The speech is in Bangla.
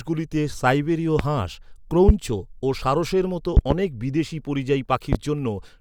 মাসগুলিতে সাইবেরীয় হাঁস, ক্রৌঞ্চ ও সারসের মতো অনেক বিদেশী পরিযায়ী পাখির জন্য